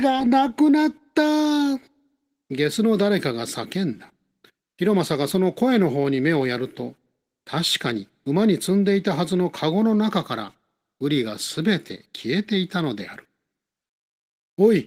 がなくなったゲスの誰かが叫んだ。広政がその声の方に目をやると、確かに馬に積んでいたはずの籠の中からウリがすべて消えていたのである。おい、